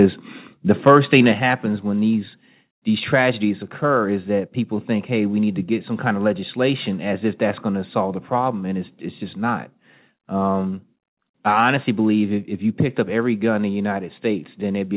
the first thing that happens when these these tragedies occur is that people think, "Hey, we need to get some kind of legislation," as if that's going to solve the problem, and it's it's just not. Um, I honestly believe if, if you picked up every gun in the United States, then it'd be